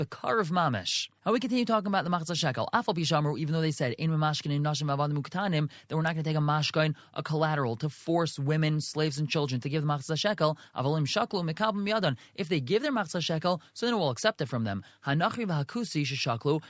bekar of mamish. And we continue talking about the Machzah Shekel. Afal Bishamru, even though they said in Mamashkin and Nashim Mukatanim that we're not going to take a mashkain, a collateral, to force women, slaves, and children to give the Machzah Shekel. Avalim Shaklu Mikabim Yadan. If they give their Machzah Shekel, so then we'll accept it from them. Hanachri Vahakusi Shishaklu.